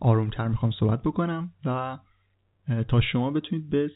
آرومتر میخوام صحبت بکنم و تا شما بتونید به